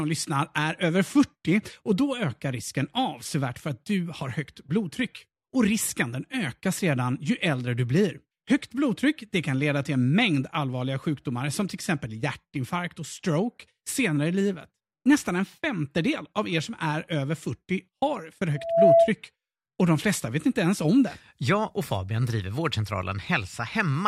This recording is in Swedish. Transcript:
lyssnar är över 40 och då ökar risken avsevärt för att du har högt blodtryck. Och risken den ökar sedan ju äldre du blir. Högt blodtryck det kan leda till en mängd allvarliga sjukdomar som till exempel hjärtinfarkt och stroke senare i livet. Nästan en femtedel av er som är över 40 har för högt blodtryck och de flesta vet inte ens om det. Jag och Fabian driver vårdcentralen Hälsa Hemma